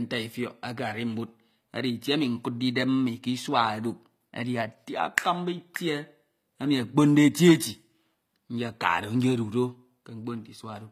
nta ifiọk eke arimbud. Edi itie emi nkude ke isua dup edi ati akamba itie emi okpoñde eti etio Nyeka do nyedu do ke mkpo nte isua dup,